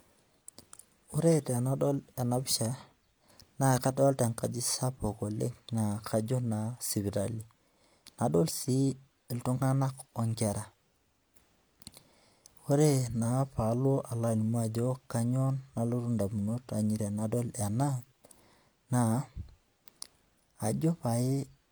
Ore tenadol ena pisha naa kadolita enkaji sapuk oleng naa kajo naa sipitali. Adol sii iltung'anak o nkera. Ore naa paalo alaalimu ajo kanyoo nalotu indamunot ainei tenadol ena naa ajo pae,